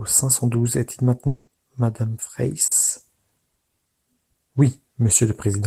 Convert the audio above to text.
cinq cent douze est-il maintenu, madame Fraysse ? Oui, monsieur le président.